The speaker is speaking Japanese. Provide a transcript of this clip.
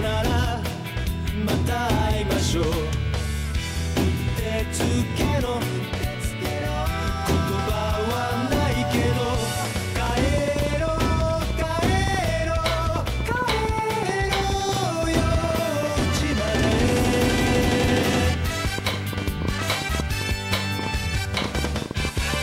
ならまた会いましょううってつけの手